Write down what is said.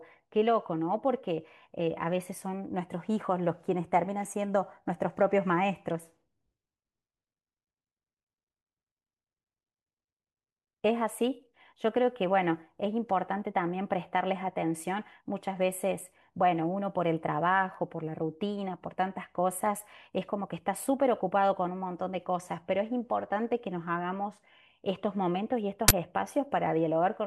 qué loco, ¿no? Porque eh, a veces son nuestros hijos los quienes terminan siendo nuestros propios maestros. Es así. Yo creo que, bueno, es importante también prestarles atención. Muchas veces, bueno, uno por el trabajo, por la rutina, por tantas cosas, es como que está súper ocupado con un montón de cosas, pero es importante que nos hagamos estos momentos y estos espacios para dialogar